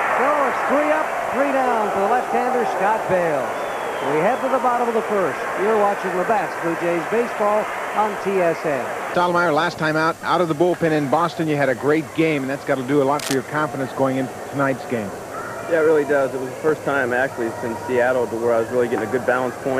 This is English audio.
So it's three up, three down for the left-hander, Scott Bailes. We head to the bottom of the first. You're watching the Blue Jays baseball on TSN. Stottlemyre, last time out, out of the bullpen in Boston, you had a great game, and that's got to do a lot for your confidence going into tonight's game. Yeah, it really does. It was the first time, actually, since Seattle to where I was really getting a good balance point